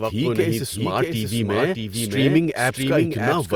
توقع نہیں تھی کہ اس سمارٹ ٹی وی میں اسٹریمنگ ایپس کا